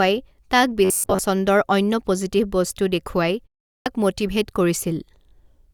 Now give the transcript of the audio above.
খুৱাই তাক বেছি পছন্দৰ অন্য প'জিটিভ বস্তু দেখুৱাই তাক ম'টিভেট কৰিছিল।